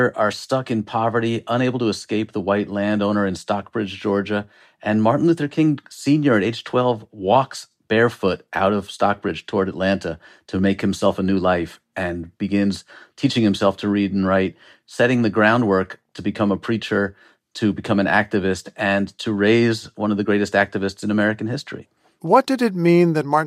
are stuck in poverty, unable to escape the white landowner in Stockbridge, Georgia. And Martin Luther King Sr., at age 12, walks barefoot out of Stockbridge toward Atlanta to make himself a new life and begins teaching himself to read and write, setting the groundwork to become a preacher, to become an activist, and to raise one of the greatest activists in American history. What did it mean that Martin